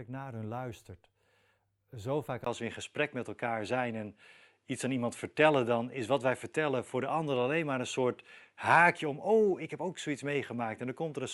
naar hun luistert? Zo vaak als we in gesprek met elkaar zijn en iets aan iemand vertellen, dan is wat wij vertellen voor de ander alleen maar een soort haakje om, oh, ik heb ook zoiets meegemaakt. En dan komt er een